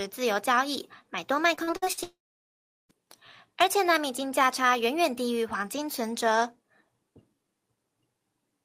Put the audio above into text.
自由交易，买多卖空都行。而且纳米金价差远远低于黄金存折，